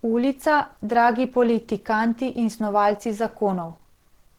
Ulica, dragi politikanti in snovalci zakonov.